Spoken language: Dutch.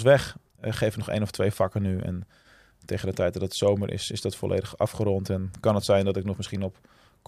weg. Ik geef nog één of twee vakken nu. En tegen de tijd dat het zomer is, is dat volledig afgerond. En kan het zijn dat ik nog misschien op